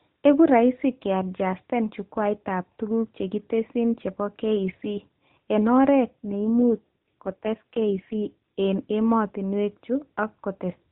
Eku raisi keadjustan chukwaitab tuguk chekitesyi chebo KEC, eng oret nemuch kotes KEC eng ematimwek chu ak kotes